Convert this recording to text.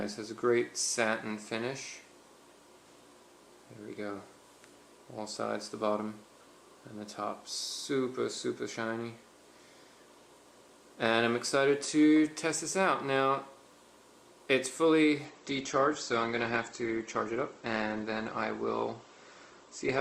nice. Has a great satin finish. There we go. All sides, the bottom and the top. Super, super shiny. And I'm excited to test this out. Now, it's fully decharged, so I'm going to have to charge it up, and then I will see how